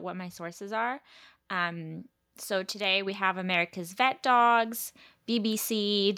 what my sources are. Um, so today we have America's Vet Dogs, BBC,